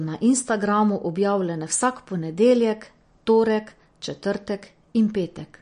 na Instagramu objavljene vsak ponedeljek, torek, četrtek in petek.